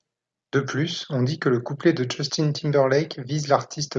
De plus, on dit que le couplet de Justin Timberlake vise l'artiste